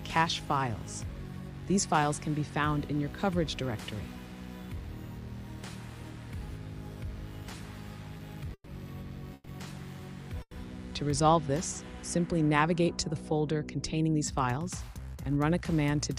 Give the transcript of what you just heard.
PyCache files. These files can be found in your coverage directory. To resolve this, simply navigate to the folder containing these files and run a command to